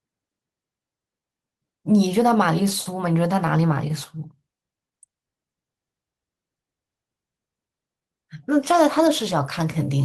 你觉得她玛丽苏吗？你觉得她哪里玛丽苏？那站在他的视角看，肯定